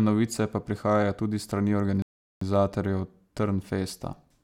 novice pa prihajajo tudi s strani organizatorjev Trnfesta.